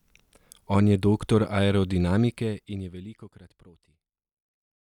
On je doktor aerodinamike in je velikokrat proti.